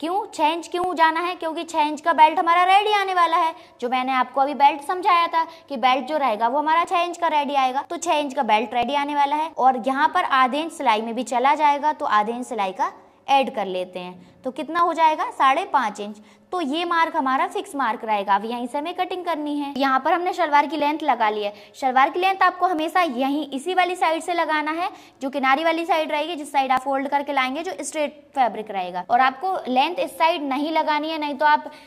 क्यों छह इंच क्यों जाना है क्योंकि छह इंच का बेल्ट हमारा रेडी आने वाला है जो मैंने आपको अभी बेल्ट समझाया था कि बेल्ट जो रहेगा वो हमारा छह इंच का रेडी आएगा तो छह इंच का बेल्ट रेडी आने वाला है और यहाँ पर आधे इंच सिलाई में भी चला जाएगा तो आधे इंच सिलाई का एड कर लेते हैं तो कितना हो जाएगा साढ़े पाँच इंच तो ये मार्क हमारा फिक्स मार्क रहेगा अब यहीं से हमें कटिंग करनी है यहाँ पर हमने शलवार की लेंथ लगा ली है शलवार की लेंथ आपको हमेशा यहीं इसी वाली साइड से लगाना है जो किनारी वाली साइड रहेगी जिस साइड आप फोल्ड करके लाएंगे जो स्ट्रेट फैब्रिक रहेगा और आपको लेंथ इस साइड नहीं लगानी है नहीं तो आप